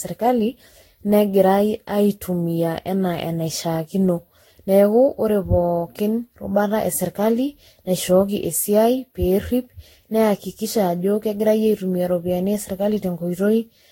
esirkali negirae aitumia anaa enaishaakino. neeku ore pookin rubata esirkali naishooki esiai pee erip neyakikisha ajo kegirae aitumia iropiyiani esirkali tenkoitoi